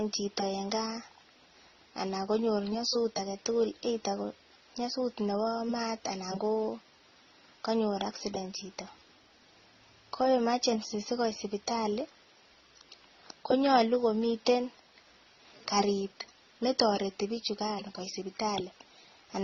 chito en gaa ana konyor nyosut aketugul either ko nyosut nebo maat anan ko kanyor accident chito ko emergency sikoit sipitali konyolu komiten karit netoreti bichukan koit sipitali